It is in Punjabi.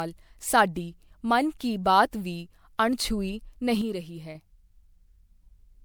ਸਾਡੀ ਮਨ ਕੀ ਬਾਤ ਵੀ ਅਣਛੂਹੀ ਨਹੀਂ ਰਹੀ ਹੈ।